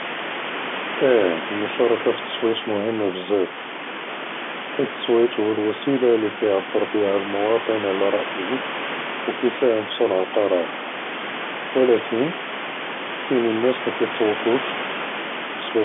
אִיֵה לִמּוּשַארַכַה פִי תַּצְוִית מֻהִימָּה בְּזַאף, חֵית תַּצְוִית הוּא הַוְסִילָה לִי כּיַעְבְּר בִּיהָ הַמּוּוַאטֵ'ן עַלَى רַאיוֹ הוּא וּכּיַסְהַם פִּי صְּנַע לְקַרַאר, וּלָקִין קַאיִינִין נַאס מְקִיְצְוּתוּש סְוַא